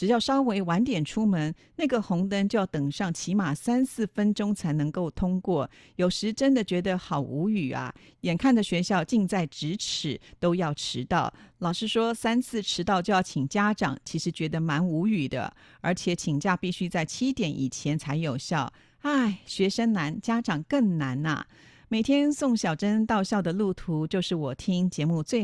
只要稍微晚点出门，那个红灯就要等上起码三四分钟才能够通过。有时真的觉得好无语啊！眼看着学校近在咫尺，都要迟到。老师说三次迟到就要请家长，其实觉得蛮无语的。而且请假必须在七点以前才有效。唉，学生难，家长更难呐。每天送小珍到校的路途，就是我听节目最